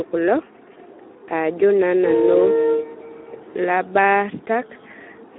ajo na nanu labartak